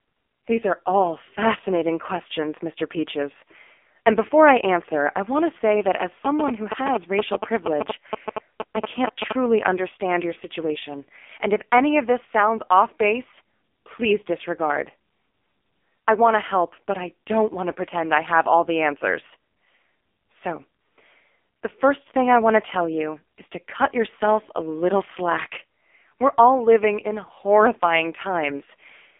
These are all fascinating questions, Mr. Peaches. And before I answer, I want to say that as someone who has racial privilege, I can't truly understand your situation. And if any of this sounds off base, please disregard. I want to help, but I don't want to pretend I have all the answers. So, the first thing I want to tell you is to cut yourself a little slack. We're all living in horrifying times,